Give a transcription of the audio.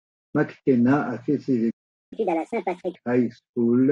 McKenna a fait ses études à la St Patrick's High School